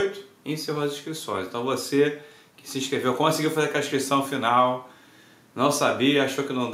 e encerrou as inscrições. Então você que se inscreveu, conseguiu fazer aquela inscrição final, não sabia, achou que não